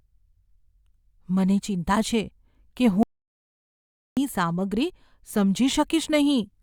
મને ચિંતા છે કે હું સામગ્રી સમજી શકીશ નહીં.